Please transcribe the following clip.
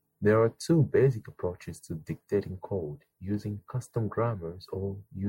There are two basic approaches to dictating code: using custom grammars or